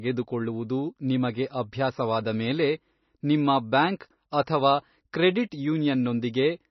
ತೆಗೆದುಕೊಳ್ಳುವುದು ನಿಮಗೆ ಅಭ್ಯಾಸವಾದ ಮೇಲೆ, ನಿಮ್ಮ ಬ್ಯಾಂಕ್ ಅಥವಾ ಕ್ರೆಡಿಟ್ ಯೂನಿಯನ್ನೊಂದಿಗೆ